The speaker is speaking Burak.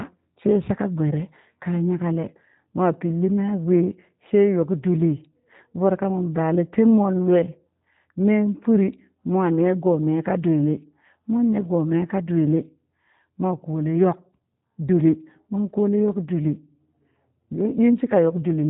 she shaka gbere ka nyakale mo pilli me gwi she yok duli voro kamon bale temmon loe meen furi mo ne go meka dwili mon nego meka dwilli mo kole yok duli mon kole yok duli yin shika yok duli